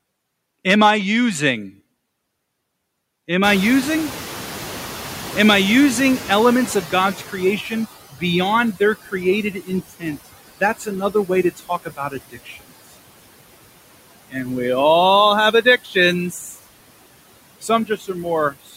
Am I using? Am I using? Am I using elements of God's creation beyond their created intent? That's another way to talk about addictions. And we all have addictions. Some just are more